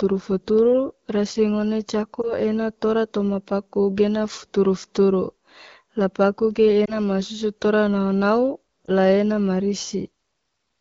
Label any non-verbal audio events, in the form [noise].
foturu-foturu, rasi ngone cako ena tora toma paku gena foturu-foturu, la paku ge ena masusu tora nao-nau la ena marisi. [noise]